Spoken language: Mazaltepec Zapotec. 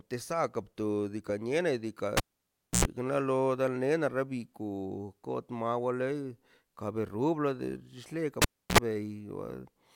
bsesadka o laka niena diikaꞌ dodalo da nien darebiko kot mawale karre lublale llillegakeble igual